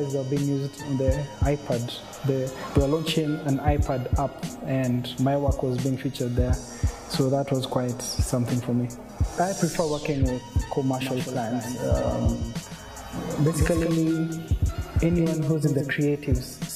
they were being used on the iPad. They, they were launching an iPad app, and my work was being featured there. So that was quite something for me. I prefer working with commercial clients. Um, basically, anyone who's in the creative